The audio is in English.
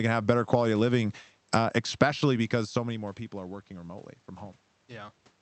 can have better quality of living, uh, especially because so many more people are working remotely from home. Yeah.